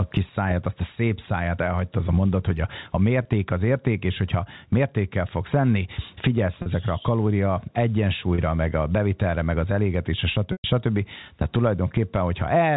kis száját, azt a szép száját elhagyta az a mondat, hogy a, a mérték az érték, és hogyha mértékkel fogsz enni, figyelsz ezekre a kalória egyensúlyra, meg a bevitelre, meg az elégetésre, stb. stb. Tehát tulajdonképpen, hogyha erre